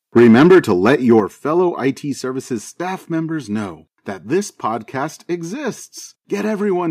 Remember to let your fellow IT services staff members know that this podcast exists. Get everyone